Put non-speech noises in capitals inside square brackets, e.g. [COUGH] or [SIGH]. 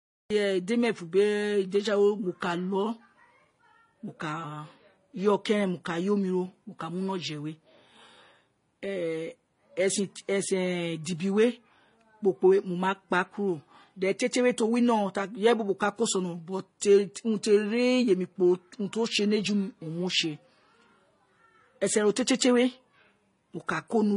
biri ideine fun biri origho eja we wo ka lo, wo ka yo. Keren wo kayo omiro mo ka mu ni ino oje we, [HESITATION] esen esen idibi we kporo kporo we mo gba kuro then tie tie ti o wino mo ka ko o sono teri ira iyemi kporo ti ose ni eju mi, owun mo se, esen ro tietie we o ka kani